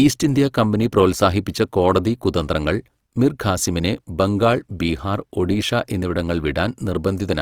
East India company പ്രോത്സാഹിപ്പിച്ച കോടതി കുതന്ത്രങ്ങൾ മിർ ഖാസിമിനെ ബംഗാൾ, ബീഹാർ, ഒഡീഷ എന്നിവിടങ്ങൾ വിടാൻ നിർബന്ധിതനാക്കി.